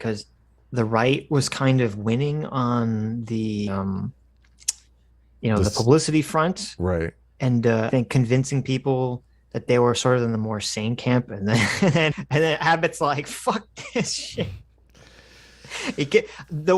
because the right was kind of winning on the, um, you know, this, the publicity front, right? And uh, think convincing people that they were sort of in the more sane camp, and then and then, and then Abbott's like, "Fuck this shit." It get, the